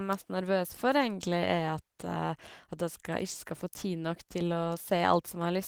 er mest nervøs for, egentlig, er at at jeg skal ikke skal få tid nok til å se alt som jeg har